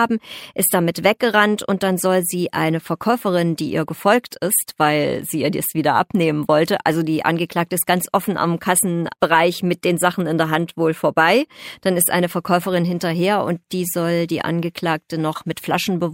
haben, ist damit weggerannt und dann soll sie eine Verkäuferin, die ihr gefolgt ist, weil sie ihr das wieder abnehmen wollte. Also die Angeklagte ist ganz offen am Kassenbereich mit den Sachen in der Hand wohl vorbei. Dann ist eine Verkäuferin hinterher und die soll die Angeklagte noch mit Flaschen